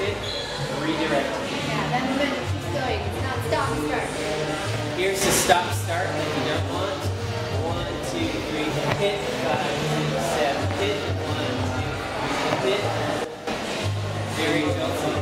it, redirect it. Yeah, that's the movement going. It's not stop, start. Here's the stop, start that you don't want. One, two, three, hit, five, six, seven, hit, one, two, three, hit, Very jolty.